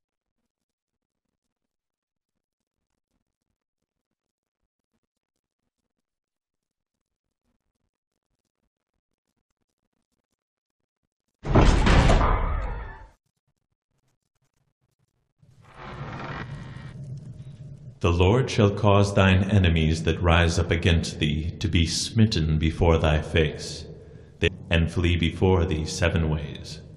Lord shall cause thine enemies that rise up against thee to be smitten before thy face. They and flee before thee seven ways.